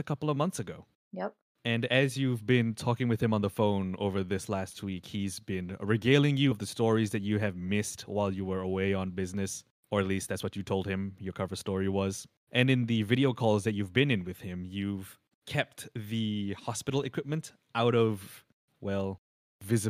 a couple of months ago Yep. And as you've been talking with him on the phone over this last week, he's been regaling you of the stories that you have missed while you were away on business, or at least that's what you told him your cover story was. And in the video calls that you've been in with him, you've kept the hospital equipment out of, well,